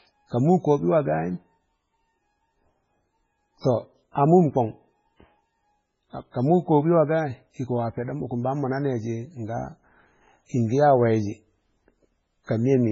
ka mụ kọọb ị wa gayịm tọ a mụm kọn ka mụ kọọb ị wa gajị ịkọ wa pọdọm ụkụm baanmọ na neejị nga ịngị ya waịzị ka mịyem